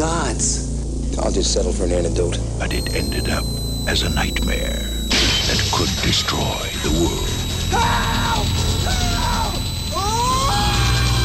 gods. I'll just settle for an antidote. But it ended up as a nightmare that could destroy the world. Ah!